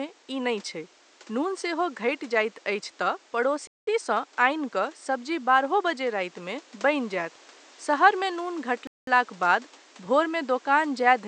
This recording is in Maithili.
ई नहि छै, नून सेहो घटि जाइत अछि तँ पड़ोसीसँ आनि कऽ सब्जी बारहओ बजे रातिमे बनि जायत, शहरमे नून घटलाक बाद भोरमे दोकान जाय